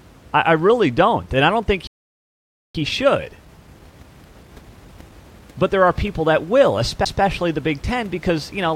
I, I really don't, and I don't think he should. But there are people that will, especially the Big Ten, because, you know,